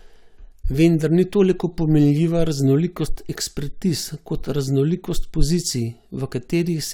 Vendar ni toliko pomenljiva raznolikost ekspertiz kot raznolikost pozicij, v katerih